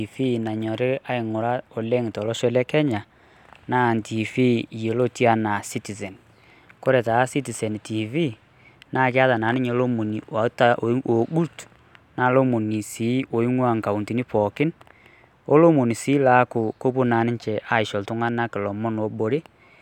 TV nanyori aing'ura oleng' tolosho le Kenya, naa ntiivi yioloti enaa Citizen. Kore taa Citizen TV, naa keeta naa ninye lomoni ogut, na lomoni sii oing'ua nkauntini pookin, olomoni sii laaku kopuo naa ninche aisho iltung'anak lomon lobore,